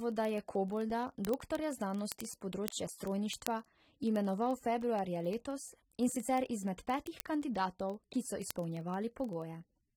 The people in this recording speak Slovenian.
zavoda je Kobolda, doktorja znanosti s področja strojništva, imenoval februarja letos, in sicer izmed petih kandidatov, ki so izpolnjevali pogoje.